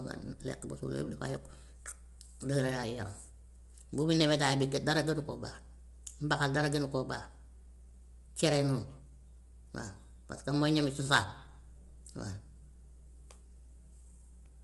nga lekk ba suur, yooyu yëpp dafay yokk dëgeraayu yaram. Mbuumi nebedaay bi de dara gënu koo baax, mbaxal dara gënu koo baax, cere noonu, waa, parce que mooy ñami cosaan waa.